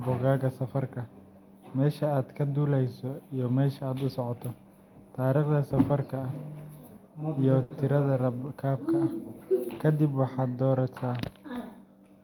bogagga safarka meesha aad ka duulayso iyo meesha aad u socoto, taariikhda safarka, iyo tirada rakaabka. Kadib waxaad doorataa